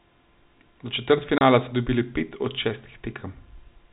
Do četrtfinala so dobili pet od šestih tekem.